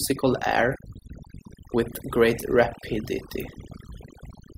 musical air With great rapidity.